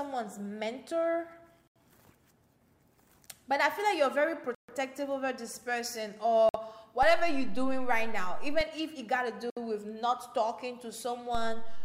someone's mentor. But I feel like you're very protective over this person or whatever you're doing right now, even if it got to do with not talking to someone,